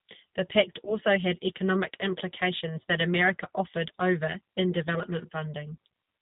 The pact also had economic implications that America offered over in development funding.